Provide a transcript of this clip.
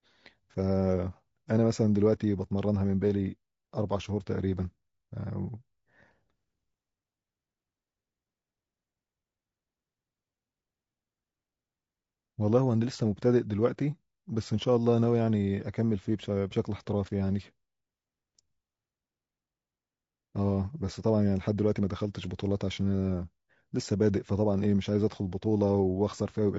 فانا مثلا دلوقتي بتمرنها من بالي اربع شهور تقريبا آه، والله هو انا لسه مبتدئ دلوقتي بس ان شاء الله ناوي يعني اكمل فيه بش- بشكل احترافي يعني اه بس طبعا يعني لحد دلوقتي ما دخلتش بطولات عشان انا لسه بادئ فطبعا ايه مش عايز ادخل بطولة واخسر فيها ويبقى